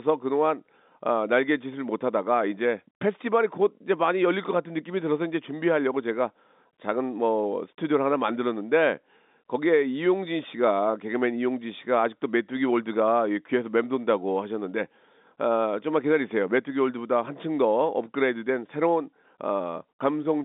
그동안 아, 날개짓을 못 하다가 이제 페스티벌이 곧 이제 많이 열릴 것 같은 느낌이 들어서 이제 준비하려고 제가 작은 뭐 스튜디오를 하나 만들었는데 거기에 이용진 씨가 개그맨 이용진 씨가 아직도 메뚜기 월드가 귀에서 맴돈다고 하셨는데 아, 좀만 기다리세요. 메뚜기 월드보다 한층 더 업그레이드된 새로운 아, 감성